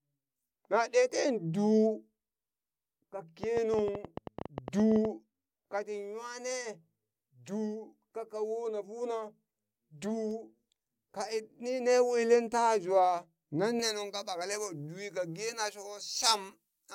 mwa ɗee ten duu ka kenung duu kati nwa ne duu kaka wona funa duu kan inni ne welen ta jwa nanne nungka ɓakle dui ka gena sho sham